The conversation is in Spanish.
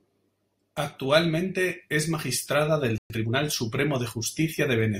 Actualmente es magistrada del Tribunal Supremo de Justicia de